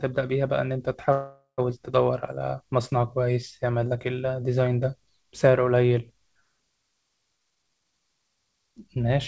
تبدأ بيها بقى إن أنت تحاول تدور على مصنع كويس يعمل لك الديزاين ده بسعر قليل ماشي